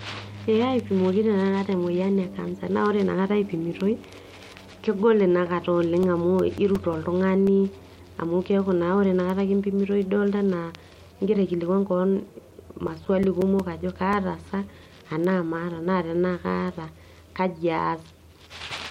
Eeh aipimoki tenaaa aata emoyian e cancer naa ore nakata aipimitoi, kegol inakata oleng amu irut oltung'ani amu keaku naa ore nakata kimpimitoi idolita anaa igira aikilikwan kewan [cd ]maswali kumok ajo kaata sa anaa maata naa tenaa kaata, kaji aas?